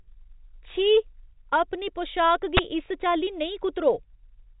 छी, अपनी पोशाक गी इस चाल्ली नेईं कुतरो।